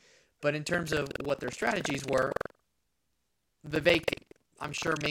But in terms of what their strategies were, Vivek, I'm sure, maybe